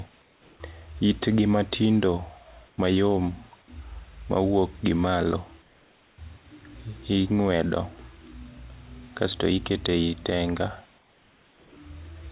Itgi matindo mayom mawuok gi malo ing'wedo kasto iketo eyi tenga